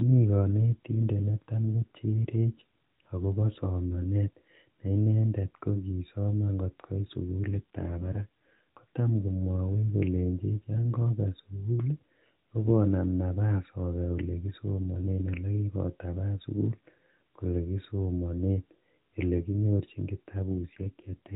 komii konetindet netam kocherech akopo somanet ne inedet kokisoman kotkoit sukulit tab barak kotam komwowech kolenchech yon kobe sukuli oponam nafas obe ole kisomonen ole kikotapan sukul kole kisomonen ole kinyorchi kitabushe